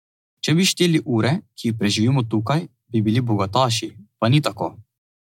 Če bi šteli ure, ki jih preživimo tukaj, bi bili bogataši, pa ni tako.